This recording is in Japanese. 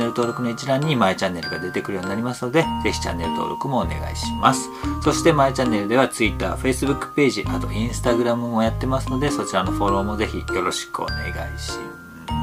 ネル登録の一覧にマイチャンネルが出てくるようになりますので、ぜひチャンネル登録もお願いします。そしてマイチャンネルでは Twitter、Facebook ページ、あと Instagram もやってますので、そちらのフォローもぜひよろしくお願いし